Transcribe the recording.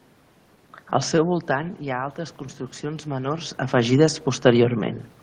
Al seu voltant hi ha altres construccions menors afegides posteriorment.